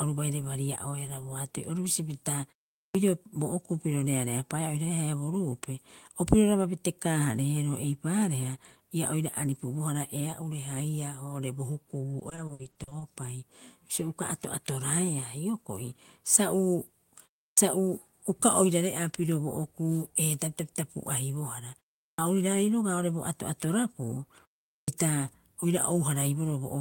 orubaire baria'oehara boatoi orubisi pita pirio bo okuu piro reareapaaea oiraae haia bo ruupe, o piroraba beteekaa- hareeroo eipaareha ia oira aripubohara ea'ure haia oo'ore bo hukubuu oea boitoopai. Bisio uka ato'atoraae hioko'i sa uka oirare'aa pirio bo okuu heetaapita pita pu'aibohara. Ha oiraarei roga'a oo'ore bo ato'atorapuu pita oira ouharaiboroo bo